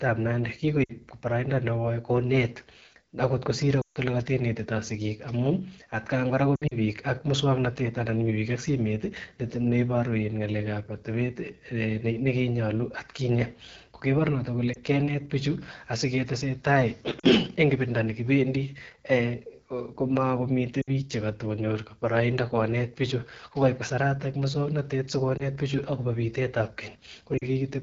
tab Nandi konet yekiketito sikik amuun ih atkai kora komiten bik ak mukswanotet anan ko simeet ih ibaru ng'alekab atebet nekinyolu at kinye, kokibor noto kole kenet bichu asikotesen tai en olekibendi komakomiten bich cheibe kasarta sikonet bichu akobo bitet tab keny olekikitebta